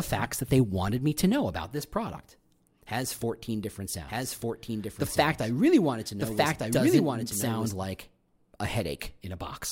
facts that they wanted me to know about this product. Has 14 different sounds. The fact I really wanted to know was doesn't sound like a headache in a box.